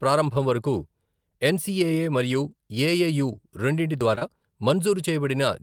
ప్రారంభం వరకు ఎన్సిఏఏ మరియు ఏఏయూ, రెండింటి ద్వారా మంజూరు చేయబడిన